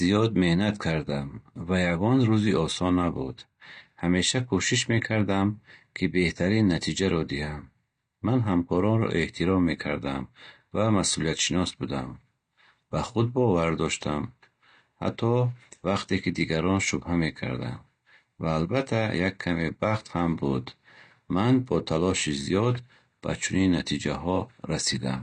зиёд меҳнат кардам ва ягон рӯзи осон набуд. Ҳамеша кӯшиш мекардам, ки беҳтарин натиҷаро диҳам. Ман ҳамкоронро эҳтиром мекардам ва масъулиятшинос будам. Ба худ бовар доштам, ҳатто вақте ки дигарон шубҳа мекарданд. Ва албатта, як каме бахт ҳам буд. Ман бо талоши зиёд ба чунин натиҷаҳо расидам.